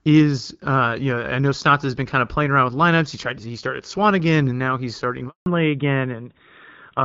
is, uh, you know, I know Stotts has been kind of playing around with lineups. He tried to, he started Swanigan, and now he's starting Vonleh again. And, uh,